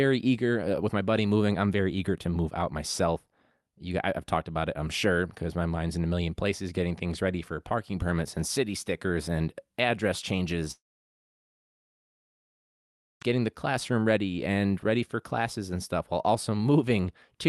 very eager uh, with my buddy moving. I'm very eager to move out myself. You, I, I've talked about it, I'm sure, because my mind's in a million places getting things ready for parking permits and city stickers and address changes getting the classroom ready and ready for classes and stuff while also moving two